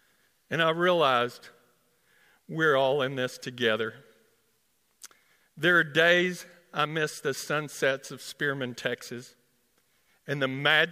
And I realized we're all in this together. There are days I miss the sunsets of Spearman, Texas, and the magic